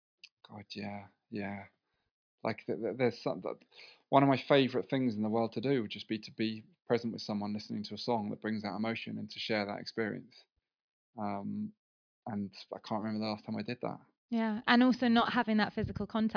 god yeah yeah like there's some one of my favorite things in the world to do would just be to be present with someone listening to a song that brings out emotion and to share that experience. Um, and I can't remember the last time I did that. Yeah. And also not having that physical contact.